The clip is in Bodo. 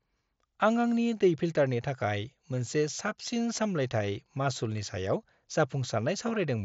आं आंनि दै फिल्टारनि थाखाय मोनसे साबसिन सामलायथाय मासुलनि सायाव जाफुंसारनाय सावरायदोंमोन।